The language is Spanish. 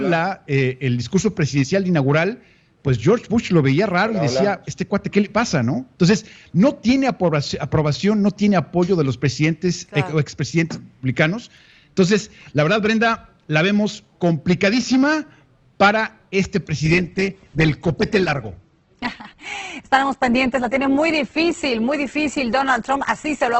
La, eh, el discurso presidencial inaugural, pues George Bush lo veía raro y decía, este cuate, ¿qué le pasa? ¿no? Entonces, no tiene aprobación, no tiene apoyo de los presidentes eh, o expresidentes republicanos. Entonces, la verdad, Brenda, la vemos complicadísima para este presidente del copete largo. Estaremos pendientes, la tiene muy difícil, muy difícil Donald Trump, así se lo ha